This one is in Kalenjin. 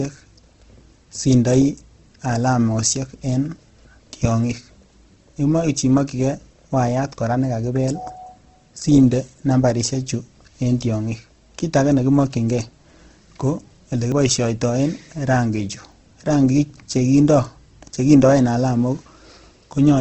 sindoii alamoshek en tiong'ik, imuuch imokyikee wayat kora nekakibel sindee nambarishe chuu en tiong'ik, kiit akee nekimokying'e ko elekiboishoitoen rangichuu, rangik chekindoen alamok konyolu